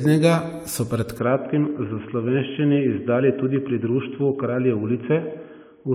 Slednjega so pred kratkim v slovenščini izdali tudi pri društvu Kralji Ulice v